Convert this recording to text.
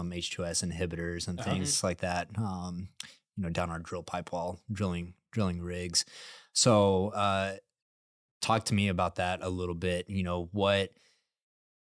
H2S inhibitors and uh-huh. things like that, um, you know, down our drill pipe wall, drilling, drilling rigs. So uh, talk to me about that a little bit. You know, what –